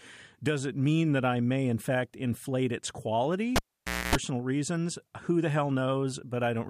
Does it mean that I may, in fact, inflate its quality? personal reasons, who the hell knows? But I don't